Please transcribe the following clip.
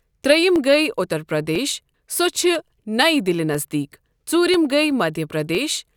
ترٛیٚیِم گٔیۍ اُتر پردیش سۄ چھِ نیِہ دہلی نزدیٖک ، ژوٗرِم گٔیۍ مدھیا پردیش